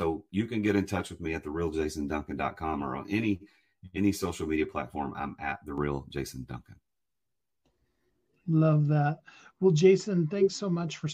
So you can get in touch with me at therealjasonduncan.com or on any any social media platform. I'm at the real Jason Duncan. Love that. Well, Jason, thanks so much for